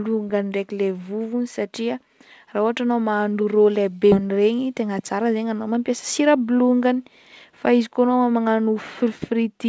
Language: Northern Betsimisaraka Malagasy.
bolongany ndraiky lay vovony satria raha ôhatra anao mahandro rô lay bebe rano regna tegna tsara zaigny anao mampiasa sira bolongany fa izy koa anao m- magnano fr- frity